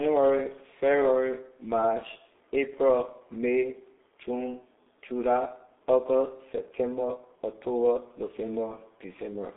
January february march april may june july august september october november december